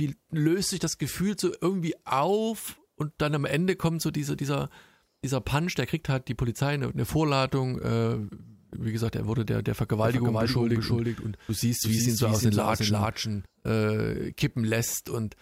löst sich das Gefühl so irgendwie auf und dann am Ende kommt so diese, dieser, dieser Punch, der kriegt halt die Polizei eine, eine Vorladung, äh, wie gesagt, er wurde der, der Vergewaltigung beschuldigt und du siehst, wie es ihn so aus den Latschen äh, kippen lässt und